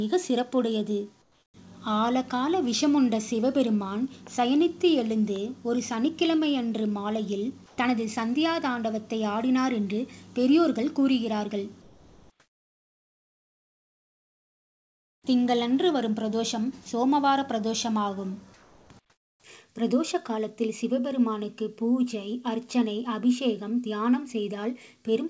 மிக சிறப்புடையது ஆலகால விஷமுண்ட சிவபெருமான் சயனித்து எழுந்து ஒரு சனிக்கிழமை அன்று மாலையில் தனது சந்தியா தாண்டவத்தை ஆடினார் என்று பெரியோர்கள் கூறுகிறார்கள் திங்களன்று வரும் பிரதோஷம் சோமவார பிரதோஷமாகும் பிரதோஷ காலத்தில் சிவபெருமானுக்கு பூஜை அர்ச்சனை அபிஷேகம் தியானம் செய்தால் பெரும்